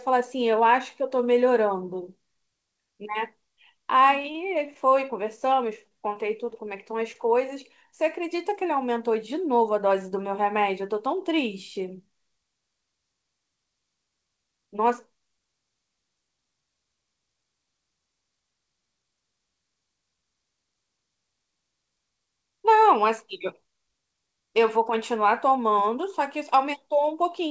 falar assim, eu acho que eu tô melhorando. Aí foi, conversamos, contei tudo, como é que estão as coisas. Você acredita que ele aumentou de novo a dose do meu remédio? Eu tô tão triste. Nossa, não, assim, eu eu vou continuar tomando, só que aumentou um pouquinho